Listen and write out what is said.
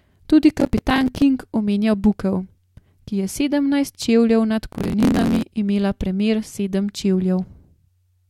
Tudi kapitan King omenja bukev, ki je sedemnajst čevljev nad koreninami imela premer sedem čevljev.